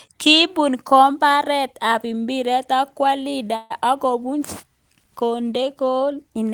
Kibun komboret ap mpiret akwo Leander ak komuch konde ko